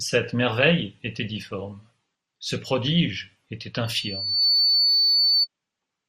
Cette merveille était difforme ; ce prodige était infirme.